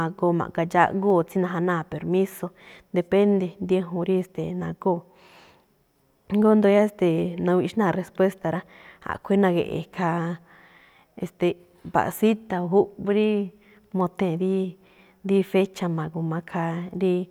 ma̱goo ma̱ꞌga dxáꞌgú o tsí najanáa̱ permiso, depende dí ñajuun rí nagóo̱. Jngó jndo yáá, ste̱e̱, nawiꞌxnáa respuesta rá. A̱ꞌkhue̱n na̱ge̱ꞌe̱ khaa, e̱ste̱e̱, mba̱ꞌ cita júꞌ rí mothee̱n rí- rí fecha ma̱gu̱ma khaa rí